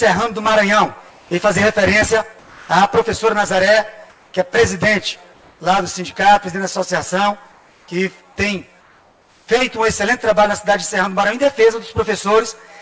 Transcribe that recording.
Serrano do Maranhão, e fazer referência à professora Nazaré, que é presidente lá do sindicato, presidente da associação, que tem feito um excelente trabalho na cidade de Serra do Barão em defesa dos professores